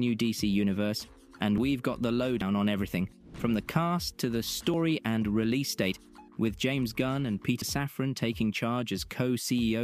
new DC universe, and we've got the lowdown on everything, from the cast to the story and release date, with James Gunn and Peter Safran taking charge as co-CEOs